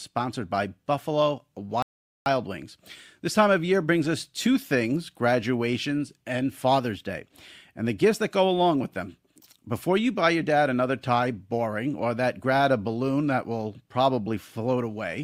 sponsored by Buffalo Wild Wings. This time of year brings us two things graduations and Father's Day, and the gifts that go along with them. Before you buy your dad another tie, boring, or that grad a balloon that will probably float away,